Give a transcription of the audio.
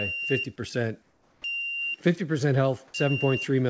50%. 50% health, 7.3